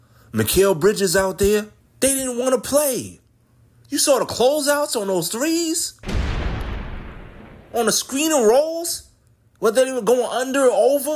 Mikal Bridges out there. They didn't want to play. You saw the closeouts on those threes, on the screen and rolls, whether they were going under or over,